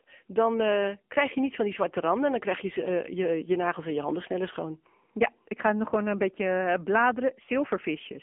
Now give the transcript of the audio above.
dan eh, krijg je niet van die zwarte randen. Dan krijg je eh, je, je nagels en je handen sneller schoon. Ja, ik ga nog gewoon een beetje bladeren. Zilvervisjes.